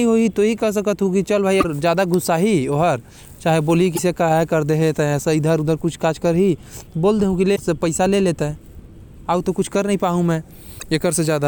अउ अगर मोर दोस्त ज्यादा गुसाहि तो ओके ओ कांच के